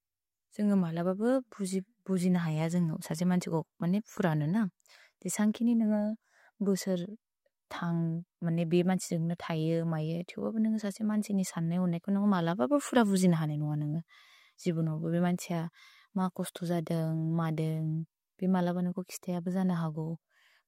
जन्ग्ë मलपप बुजिन हैअ जन्ग्ë, ससे मन्त्सि कुक्पने पुर नन। दि सन्किनि नन्ग्ë बुसर् तन्ग्ë, मने बे मन्त्सि जन्ग्ë न थैë मैए, तिवप् नन्ग्ë ससे मन्त्सि निसने ओनेकुन् नन्ग्ë मलपप पुर बुजिन हनेनुअ नन्ग्ë जिबुनोबु। भे मन्त्सिअ मा कुस्तु ज द्ëन्ग्, मा द्ëन्ग्, बे मलपप नन्ग्ë किस्तेय बुजिन हगो,